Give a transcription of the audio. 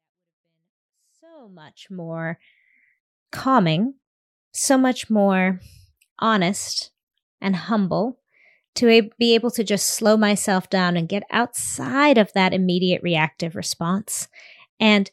that would have been so much more calming, so much more honest and humble to be able to just slow myself down and get outside of that immediate reactive response and